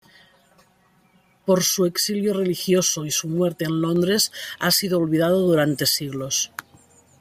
Por su exilio religioso y su muerte en Londres ha sido olvidado durante siglos.